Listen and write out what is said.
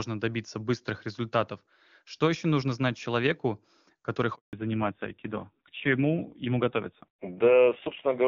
добиться быстрых результатов, что еще нужно знать человеку, который хочет заниматься айкидо? К чему ему готовиться? Да, собственно